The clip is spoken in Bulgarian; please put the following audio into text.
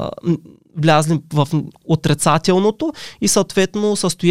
влязли в отрицателното и съответно